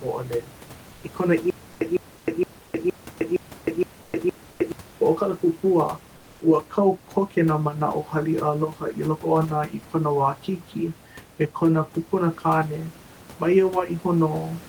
wiwoʻole. i kona hoʻokalakupua ua kau koke nā manaʻo haliʻa aloha i loko ona i kona wā keiki me kona kūpuna kāne. ma ia wā iho nō